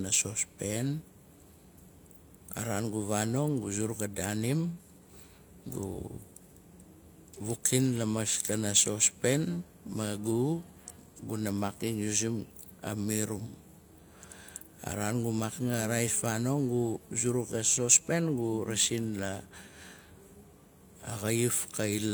sospen. Araan gu vanong, gu zuruk a daanim, gu vukin lamaskana sospen, maguna makim yumi a mirum. A raan gu makim a rais fanong, gu zuruk a sospen gu rasin la xaif, ka i